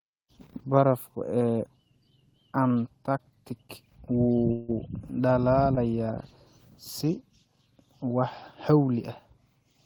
Barafku ee Antarctic wuu dhalaalayaa si xawli ah,